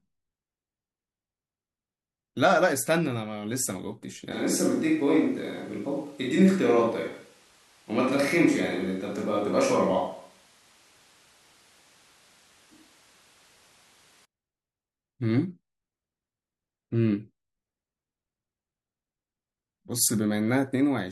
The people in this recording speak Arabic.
لا لا استنى انا ما لسه ما جاوبتش انا لسه مديك بوينت آه، بالحب اديني اختيارات طيب وما ترخمش يعني بت- انت بتبقى ما تبقاش ورا بعض امم امم بص بما انها